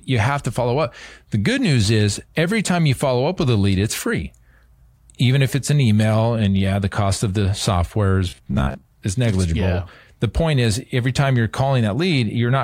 you have to follow up the good news is every time you follow up with a lead it's free even if it's an email and yeah the cost of the software is not is negligible yeah the point is every time you're calling that lead, you're not